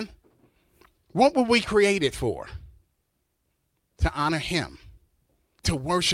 What were we created for? To honor him, to worship